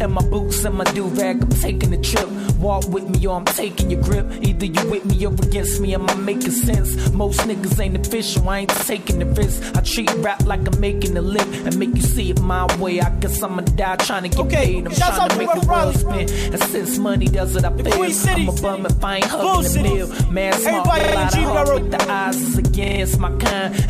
And my boots and my do rag. I'm taking the trip. Walk with me or I'm taking your grip. Either you with me or against me. Am I making sense? Most niggas ain't official. I ain't taking the risk. I treat rap like I'm making a lick and make you see it my way. I guess I'ma die trying to get okay, paid. I'm trying to make the world spin. And since money money does it, I feel. I'm a bum if I ain't hugging the meal. Man, smart lot of with the eyes is against my kind.